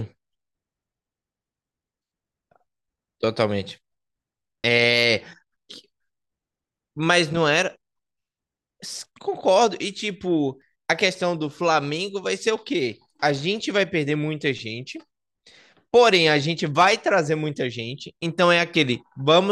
totalmente. É. Mas não era. Concordo. E, tipo, a questão do Flamengo vai ser o quê? A gente vai perder muita gente, porém, a gente vai trazer muita gente. Então, é aquele, vamos